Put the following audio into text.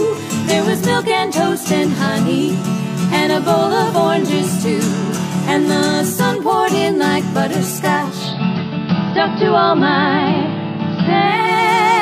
there was milk and toast and honey, and a bowl of oranges too. And the sun poured in like butterscotch, stuck to all my senses.